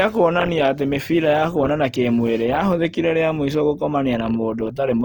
kuonania atĩ mĩbira ya kuonana kĩ-mwĩrĩ nĩyahũthĩkire rĩamũico gũkomania na mũndũ ũtarĩ